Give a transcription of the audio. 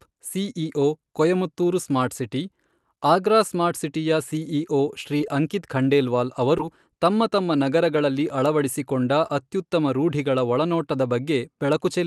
CEO, Coimbatore smart city, Agra smart ಸಿಟಿಯ CEO Shri Ankit Khandelwal ಅವರು ತಮ್ಮ ತಮ್ಮ ನಗರಗಳಲ್ಲಿ ಅಳವಡಿಸಿಕೊಂಡ ಅತ್ಯುತ್ತಮ ರೂಢಿಗಳ ಒಳನೋಟದ ಬಗ್ಗೆ ಬೆಳಕು